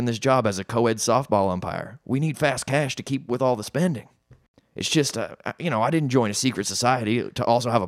this job as a co-ed softball umpire. We need fast cash to keep with all the spending." It's just, uh, uh, you know, I didn't join a secret society to also have a